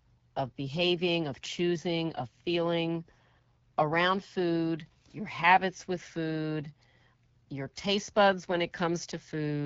of behaving, of choosing, of feeling around food, your habits with food, your taste buds when it comes to food,